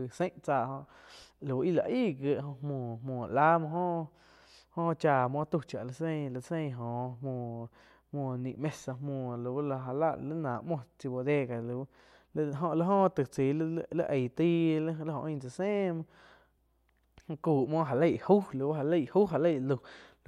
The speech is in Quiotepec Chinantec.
sein tsáh lau íh la aig gie oh muoh muoh lá muoh joh chá muoh chá la sein, la sein jóh muoh ni mesa muoh lau já láh na muo tsi bodega lau li la oh taig tsai li aig taih li-li oh ain tsáh seu muo. Cauh muo já le muo aug lau já lei lauh